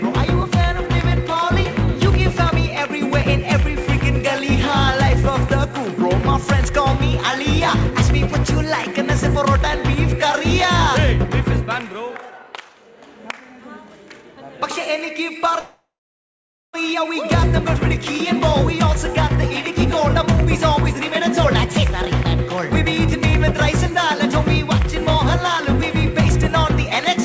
bro. Are you a fan of David Polly? You can find me everywhere in every freakin' gully. Huh? Life of the cool, bro. My friends call me Aliya. Ask me what you like, and I say porota and beef curry. Hey, beef is banned, bro. എനിക്ക് പറയാ we got the best with the key and we also got the Idukki gold the movies always I taste sold accessory and gold we beat me with rice and dal and Tommy watching Mohanlal we be based on the NX